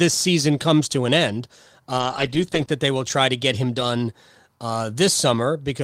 this season comes to an end. Uh, I do think that they will try to get him done uh, this summer because